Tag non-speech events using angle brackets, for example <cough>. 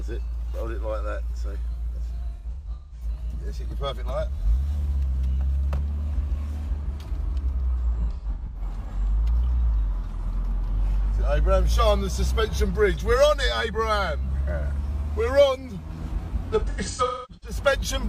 it, hold it like that, so. This should be perfect light. Abraham Sean, the suspension bridge. We're on it, Abraham. Yeah. <laughs> We're on the Bristol suspension